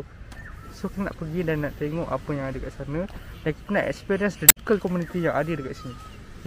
So kita nak pergi dan nak tengok apa yang ada kat sana. Dan kita nak experience the local community yang ada dekat sini.